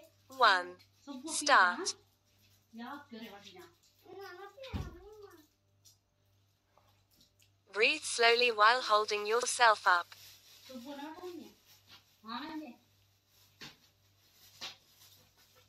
one. Start. Breathe slowly while holding yourself up.